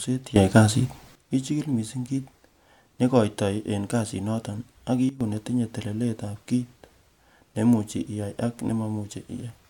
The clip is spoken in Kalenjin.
kuurset iyai kasit, ichigil missing kit neigoitoi en kasinoton ak iigu netinye telelet en kit neimuche iyai ak nememuche iyai.